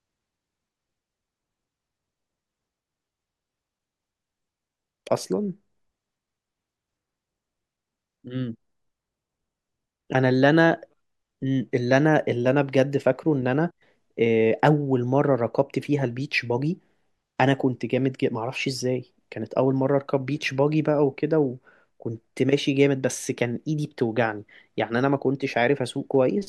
اصلا مم. انا اللي انا مم. اللي انا اللي انا بجد فاكره ان انا آه، اول مره ركبت فيها البيتش باجي انا كنت جامد جدا معرفش ازاي كانت اول مره اركب بيتش باجي بقى وكده وكنت ماشي جامد بس كان ايدي بتوجعني يعني انا ما كنتش عارف اسوق كويس